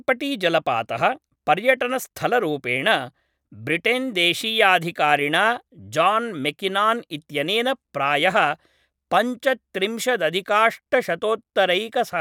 केम्पटीजलपातः, पर्यटनस्थलरूपेण, ब्रिटेन्देशीयाधिकारिणा John Mackinnon इत्यनेन प्रायः पञ्चत्रिंशदधिकाष्टशतोत्तरैकसहस्रतमे